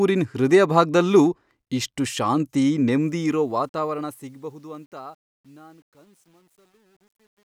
ಊರಿನ್ ಹೃದಯಭಾಗ್ದಲ್ಲೂ ಇಷ್ಟು ಶಾಂತಿ, ನೆಮ್ದಿ ಇರೋ ವಾತಾವರಣ ಸಿಗ್ಬಹುದು ಅಂತ ನಾನ್ ಕನ್ಸ್ ಮನ್ಸಲ್ಲೂ ಊಹಿಸಿರ್ಲಿಲ್ಲ!